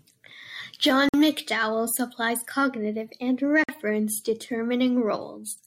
John McDowell supplies cognitive and reference-determining roles.